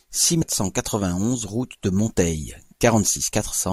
six quatre cent quatre-vingt-onze route de Monteil, quarante-six, quatre cents,